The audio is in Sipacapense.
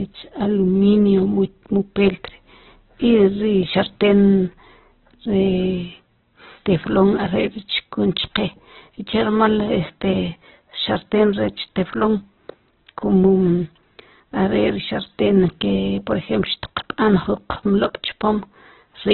aluminio mu peltre i ri xarten ri teflon are' kri chkun chqe chermal este xarten rech teflon kumo are' ri xarten ke por ejemplo xteqb'an jun qmlob' chpom